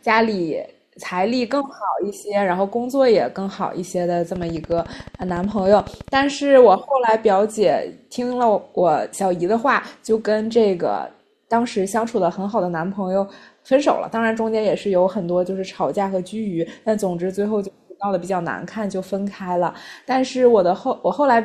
家里财力更好一些，然后工作也更好一些的这么一个呃男朋友。但是我后来表姐听了我小姨的话，就跟这个当时相处的很好的男朋友分手了。当然中间也是有很多就是吵架和拘龉，但总之最后就闹得比较难看，就分开了。但是我的后我后来